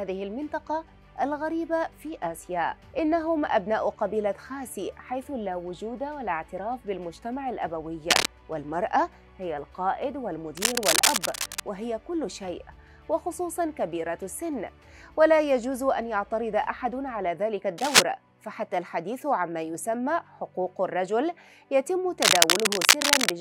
هذه المنطقة الغريبة في آسيا إنهم أبناء قبيلة خاسي حيث لا وجود ولا اعتراف بالمجتمع الأبوي والمرأة هي القائد والمدير والأب وهي كل شيء وخصوصا كبيرة السن ولا يجوز أن يعترض أحد على ذلك الدور فحتى الحديث عما يسمى حقوق الرجل يتم تداوله سرا بجوف